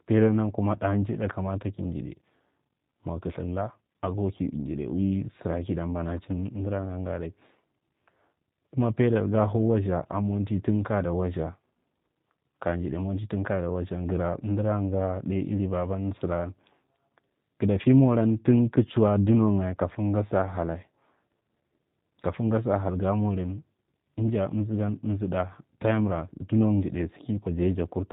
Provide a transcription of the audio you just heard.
njaiɗa kamata ki njiɗai mwa kaithir la, ago ki ui sira kita mbanachin amdara nga=nga ale. Kuma paidar ga hau wastha a monti tun kaya ta wastha, ka injiɗai monti tun kata wastha. Ka njiɗai monti tun kata wasthan, gara amdora nga ɗai iri baban salaka. Gada ti moran tun taga chu a donga maga sa hala kabu gasa hala kabu gas a hala ga moran. Inja amzagan amzaɗa. Tayimra donang njidai saki kwa ja ye ja kunta